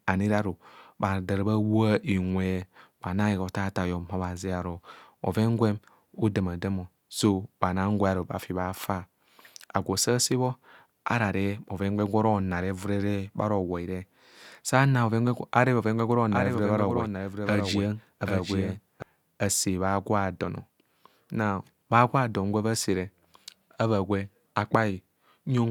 ane re aru, afa araa bhabhoa inwe bhanang othathai ọ, bhahumo bhaʒen aro bhoven gwem odadaam. Bhanang gwe bha afi bhaafa. Agwo sa asebho ara reb boven gwe ora onar euurere bha rowoi. Sa areb bhoven gwe gweo ora nar euurere bha rowoi re. Ava gwe ase bha agwo a don akpai bha iʒuma don nuyang